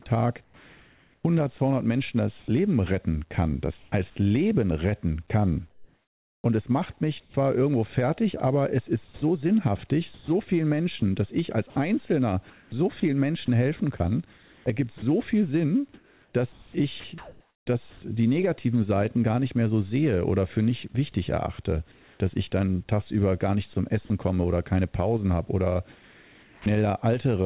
Tag 100, 200 Menschen das Leben retten kann, das als Leben retten kann. Und es macht mich zwar irgendwo fertig, aber es ist so sinnhaftig, so vielen Menschen, dass ich als Einzelner so vielen Menschen helfen kann, ergibt so viel Sinn, dass ich dass die negativen Seiten gar nicht mehr so sehe oder für nicht wichtig erachte, dass ich dann tagsüber gar nicht zum Essen komme oder keine Pausen habe oder schneller altere,